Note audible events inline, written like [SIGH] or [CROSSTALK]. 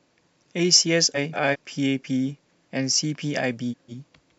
A C S I P A P and C P I B [NOISE]